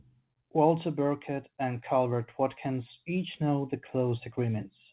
Walter Burkert and Calvert Watkins each note the close agreements.